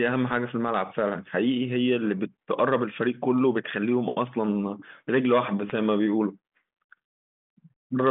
دي اهم حاجه في الملعب فعلا حقيقي هي اللي بتقرب الفريق كله وبتخليهم اصلا رجل واحده زي ما بيقولوا بتقرب